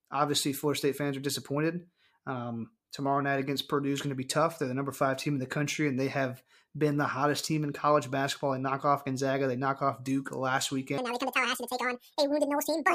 obviously, Florida State fans are disappointed. Um, tomorrow night against Purdue is going to be tough. They're the number five team in the country, and they have been the hottest team in college basketball. They knock off Gonzaga, they knock off Duke last weekend. Now they come to Tallahassee to take on a wounded Noles team, but